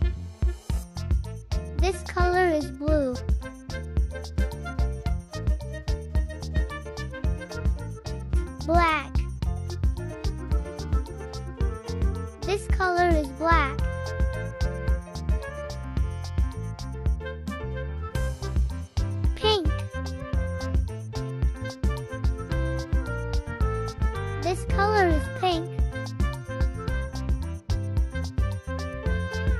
This color is blue. Black.